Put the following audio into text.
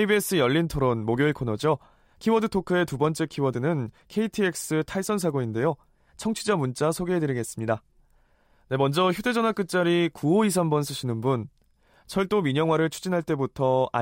KBS 열린 토론 목요일 코너죠. 키워드 토크의 두 번째 키워드는 KTX 탈선 사고인데요. 청취자 문자 소개해드리겠습니다. 네, 먼저 휴대전화 끝자리 9523번 쓰시는 분. 철도 민영화를 추진할 때부터